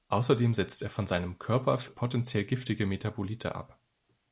Außerdem setzt er von seinem Körper für potentiell giftige Metabolite ab.